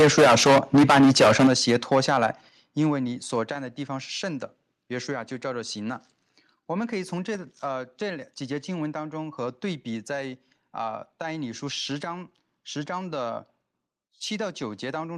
书亚说：“你把你脚上的鞋脱下来，因为你所站的地方是圣的。”约书亚就照着行了。我们可以从这呃这几节经文当中和对比在啊大意里书十章十章的七到九节当中